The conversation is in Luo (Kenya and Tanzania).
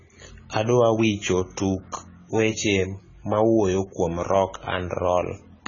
adwa wicho tuk weche mawuoyo kuom rock and roll